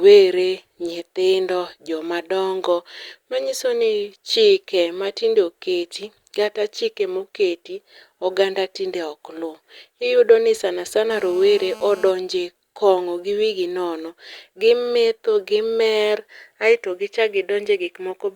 Rowere, nyithindo, joma dongo, manyiso ni chike ma tinde oketi, kata chike moketi oganda tinde ok lu. Iyudo ni sana sana rowere odonje kong'o gi wigi nono, gimetho, gimer. Aeto gichak gidonje gik moko